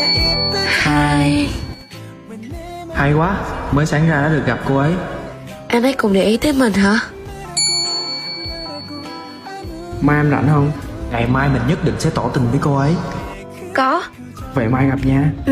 hai hay quá mới sáng ra đã được gặp cô ấy anh ấy cũng để ý tới mình hả mai em rảnh không ngày mai mình nhất định sẽ tỏ tình với cô ấy có vậy mai gặp nha